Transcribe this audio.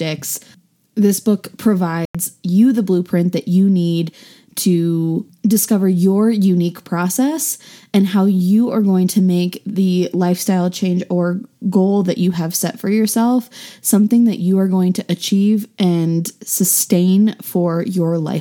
sticks. This book provides you the blueprint that you need to discover your unique process and how you are going to make the lifestyle change or goal that you have set for yourself something that you are going to achieve and sustain for your